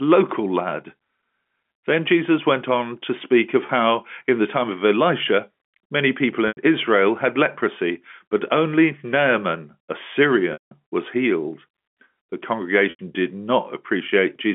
local lad. Then Jesus went on to speak of how, in the time of Elisha, many people in Israel had leprosy, but only Naaman, a Syrian, was healed. The congregation did not appreciate Jesus